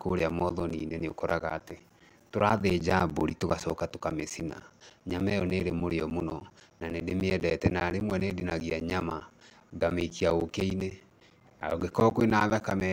kũrĩa mothoni-inĩ nĩũkoraga atĩ tũrathĩnja mbũri tũgacoka tũkamĩcina. Nyama ĩyo nĩrĩ mũrĩo mũno na nĩndĩmĩendete na rĩmwe nĩndinagia nyama ngamĩikia ũkĩ-inĩ, angĩkorwo kwĩna thakame